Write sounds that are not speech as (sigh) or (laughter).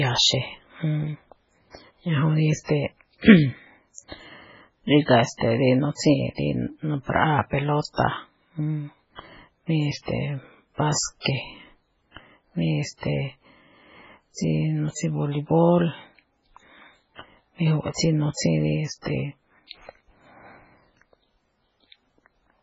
mu̱ya̱xe̱, juun ñajuun dí, e̱ste̱e̱, (noise) ríga̱, e̱ste̱e̱, dí nutsíi̱n dí nu̱pra̱ꞌáa̱ pelota, (hesitation) mí e̱ste̱e̱, básque, mí e̱ste̱e̱, tsí (hesitation) nutsíin volibol. Mí júwa̱ꞌ tsí nutsíi̱n dí, e̱ste̱e̱. (hesitation)